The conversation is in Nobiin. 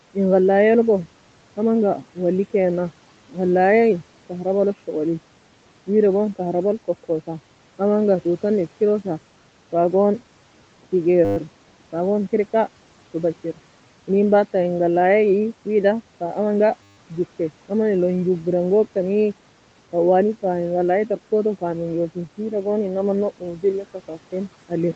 En غلاية logo amn ga walli kena. غلاية كهرباء log shogollei. Wida goon, كهرباء la kokosa amn ga tuo tan eskerosa fa teker fa gon kedika sobachir enin badta. In غلاية amn ga goker, Amn elon gugar angokani غلاية tarkoto fa mengie Takoto fa mengie. Wida goon in amn logo owien fergika fa allir